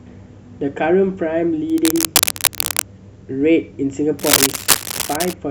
the current prime lending rate in Singapore is five